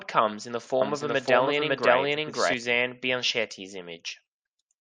comes in the form of a medallion engraved with Suzanne Bianchetti's image.